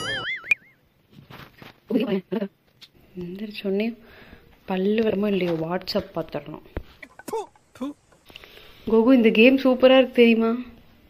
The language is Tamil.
எந்திரிச்சோடனே பல்லு விளக்குறமோ இல்லையோ வாட்ஸ்அப் பார்த்துடணும் கோகு இந்த கேம் சூப்பராக இருக்கு தெரியுமா